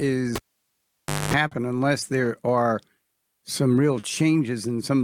is happen unless there are – some real changes in some of